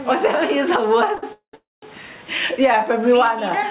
is the worst ya primary one ah